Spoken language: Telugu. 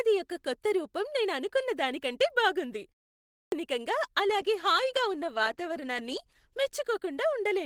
యొక్క కొత్త రూపం నేను అనుకున్న దానికంటే బాగుంది, ఆధునికంగా అలాగే హాయిగా ఉన్న వాతావరణాన్ని మెచ్చుకోకుండా ఉండలేను.